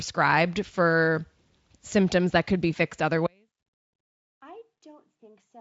overprescribed for symptoms that could be fixed other